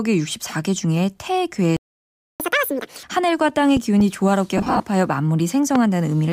64개 중에 태괴에서 따왔습니다. 하늘과 땅의 기운이 조화롭게 화합하여 만물이 생성한다는 의미를